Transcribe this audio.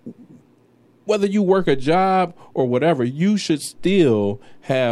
whether you work a job or whatever, you should still have